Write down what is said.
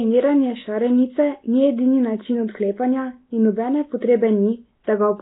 Skeniranje šarenice ni edini način odklepanja in nobene potrebe ni, da ga